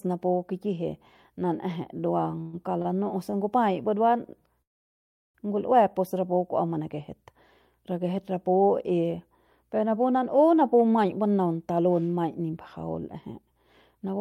napu kiyiji nan'eje dua kauk lanu'u se ngupai buruan ngul'ue pus napu kua manakejet rakjet rapu y per napu nan'u napu maiñ banaun talun maiñ nip mbajau l'eje napu